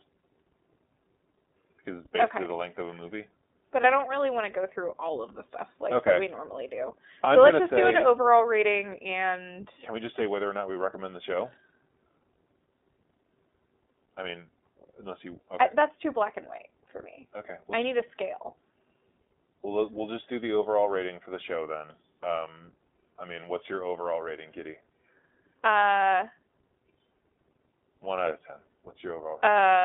Because it's basically okay. the length of a movie. But I don't really want to go through all of the stuff like okay. that we normally do. I'm so let's just say, do an overall rating and Can we just say whether or not we recommend the show? I mean, unless you. Okay. I, that's too black and white for me. Okay. We'll I just, need a scale. We'll, we'll just do the overall rating for the show then. Um, I mean, what's your overall rating, Giddy? Uh. One out of ten. What's your overall rating? Uh.